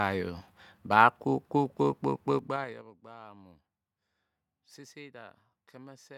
yo ba kpo kpo kpo kpo gba yo gba mo sese da keme se